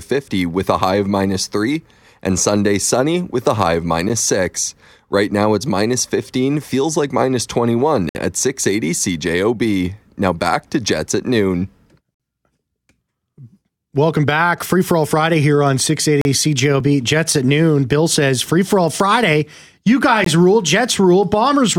50 with a high of minus 3, and Sunday sunny with a high of minus 6. Right now it's minus 15, feels like minus 21 at 680 CJOB. Now back to Jets at noon. Welcome back. Free for all Friday here on 680 CJOB. Jets at noon. Bill says, Free for all Friday. You guys rule. Jets rule. Bombers